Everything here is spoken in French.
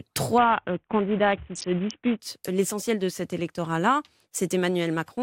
trois candidats qui se disputent l'essentiel de cet électorat-là. C'est Emmanuel Macron,